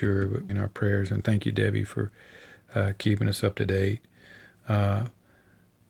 sure. But in our prayers, and thank you, Debbie, for uh, keeping us up to date. Uh,